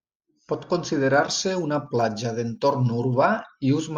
Pot considerar-se una platja d'entorn urbà i ús